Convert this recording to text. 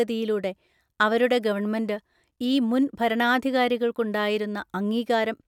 ഭേദഗതിയിലൂടെ അവരുടെ ഗവൺമെന്റ് ഈ മുൻ ഭരണാധികാരികൾക്കുണ്ടായിരുന്ന അംഗീകാരം